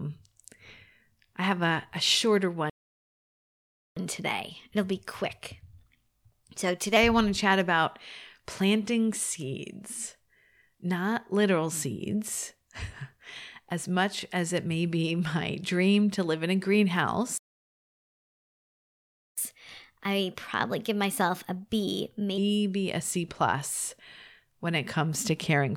I have a, a shorter one today, it'll be quick. So, today I want to chat about planting seeds, not literal seeds, as much as it may be my dream to live in a greenhouse. I probably give myself a B, maybe a C plus when it comes to caring